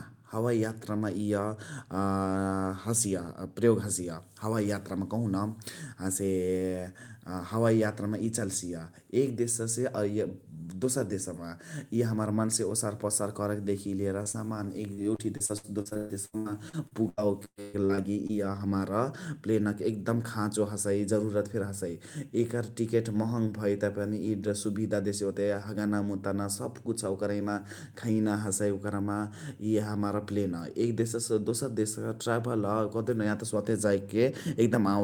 हवाइ‌यात्रामा इय हसिय । प्रयोग हसिय हवाइ यात्रामा कहु न । हसे हवाई यात्रामा इय चलसिया । एक देशसे इय दोसर देशमा इय हमार मन्से ओसारपसार करक देखि लिएर सामान एउठी देशवासे दोसरी देशवामा पुगावके लागि इय हमार प्लेनक एकदम खाँचो हसइ, जरुरत फेरि हसइ । यकर टिकट महङ भएतापनि इ सुविधा देसिय ओते । हगना मुतना सबकुछ ओकरहीमा। खैना हसइ ओकरामा । इय हमार प्लेन एक देशसे दोसर देशक ट्राभल कदेहुन यातसे वाते जाइके एकदम